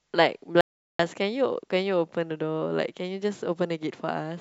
like blindly ask can you can you open the door like can you just open the gate for us